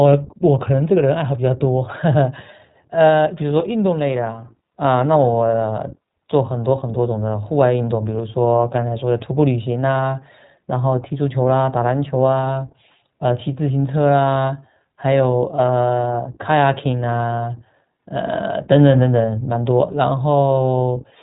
我我可能这个人爱好比较多，呵呵，呃，比如说运动类的啊，啊，那我做很多很多种的户外运动，比如说刚才说的徒步旅行啦、然后踢足球啦、打篮球啊，呃，骑自行车啦，还有呃 kayaking 啊，呃，等等等等，蛮多。然后